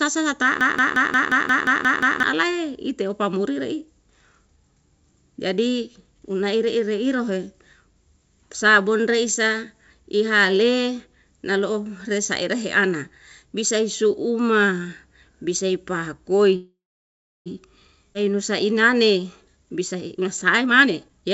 sasa sa taa'm alae ite opa muri re'i jadi una iri iri iro he sabon re isa iha le na lo'o resa'e rehe ana bisai su umma bisai paha koi bisai nusa inane bisai una sae mane ya